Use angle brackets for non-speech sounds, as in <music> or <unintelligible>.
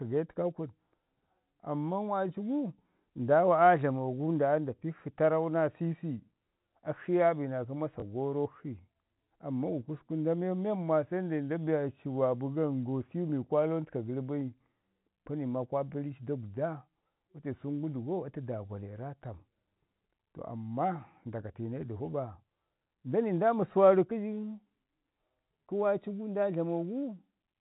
gaya təka kun. Amman waaci gu, ndaawa aa dlamo gu, ndaya nda pikshi tarrau naa sisi, akshi ye aa bi naa kə masa garrak shi, amman gususku nda meu men ma se nda biyarci babu gangau siwu waarro kwa lawan təka gəri bai, kwa ni maa kwa bari ci daguda, wate gusku atu dagwale rra tam. To amman nda katine dəvu ba, da ni nda mi suwari <unintelligible> kə waari gu nda dlamo gu.